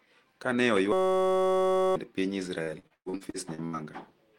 kane oywayo Piny Israel, Bonface Nyamanga